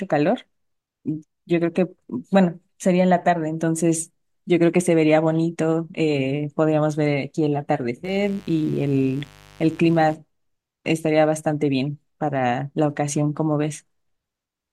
calor, yo creo que, bueno, sería en la tarde, entonces yo creo que se vería bonito. eh, podríamos ver aquí el atardecer y el, el clima. estaría bastante bien para la ocasión, como ves.